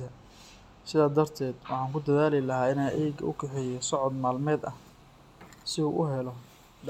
Sidaa darteed, waxaan ku dadaali lahaa inaan eeyga u kaxeeyo socod maalmeed ah, si uu u helo